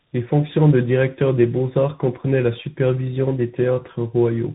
Les fonctions de directeur des beaux-arts comprenaient la supervision des théâtres royaux.